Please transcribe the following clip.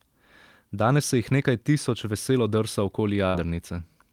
Danes se jih nekaj tisoč veselo drsa okoli jadrnice.